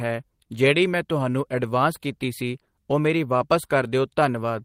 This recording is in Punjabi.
ਹੈ ਜਿਹੜੀ ਮੈਂ ਤੁਹਾਨੂੰ ਅਡਵਾਂਸ਼ ਕੀਤੀ ਸੀ ਉਹ ਮੇਰੀ ਵਾਪਸ ਕਰ ਦਿਉ ਧੰਨਵਾਦ।